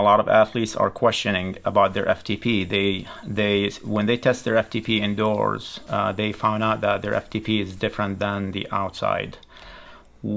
lot of athletes are questioning about their FTP. They they when they test their FTP indoors, uh, they found out that their FTP is different than the outside.